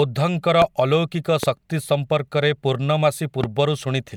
ବୁଦ୍ଧଙ୍କର ଅଲୌକିକ ଶକ୍ତି ସମ୍ପର୍କରେ ପୂର୍ଣ୍ଣମାସୀ ପୂର୍ବରୁ ଶୁଣିଥିଲେ